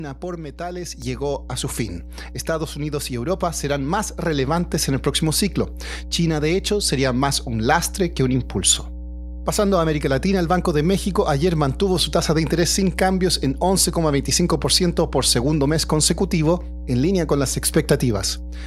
por metales llegó a su fin. Estados Unidos y Europa serán más relevantes en el próximo ciclo. China, de hecho, sería más un lastre que un impulso. Pasando a América Latina, el Banco de México ayer mantuvo su tasa de interés sin cambios en 11,25% por segundo mes consecutivo, en línea con las expectativas.